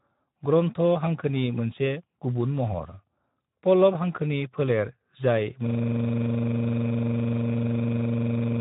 ग्रन्थ' हांखोनि मोनसे गुबुन महर, पल्लव हांखोनि फोलेर जाय